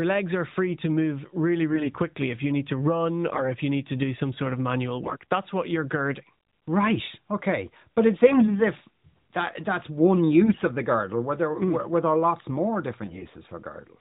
legs are free to move really really quickly if you need to run or if you need to do some sort of manual work. That's what you're girding. Right. Okay. But it seems as if that that's one use of the girdle. Were there mm. were, were, there lots more different uses for girdles?